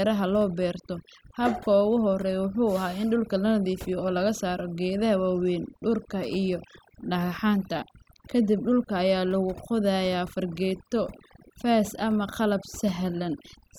beraxa loberto, xabka oguxoreyo muxu axay in duulka lanadifiyo oo lagasaro gedaxa wawen, duulka iyo dagaxanta, kadib duulka aya laguqodaya fargeto, faas ama qalab saxlan,